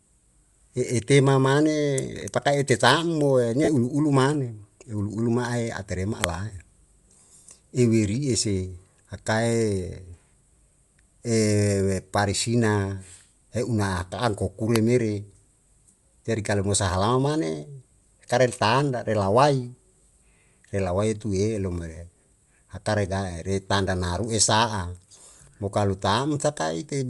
Ye i tema mane pakae ete tam mo ulu ulu mane ulu ulu ma'e a tere ma'alae eu werie ise akae we parisina e una ka'a kokure mere jadi kalu mo saha lama mane kare tanda relawai relawai tuye leumere haka regae re tanda na ru esa'a mo kalu tam taka ite